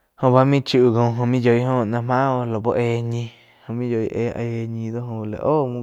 jóh bá main chiu jaum jóh muo yoig óh náh máu lau éh ñi main yói éh ñi jo lá éh muo